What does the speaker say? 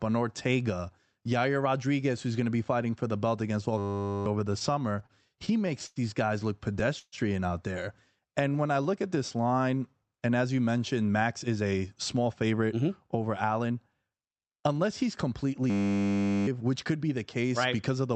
an Ortega, Yair Rodriguez, who's going to be fighting for the belt against over the summer, he makes these guys look pedestrian out there. And when I look at this line, and as you mentioned, Max is a small favorite mm-hmm. over Allen. Unless he's completely Dave, which could be the case right. because of the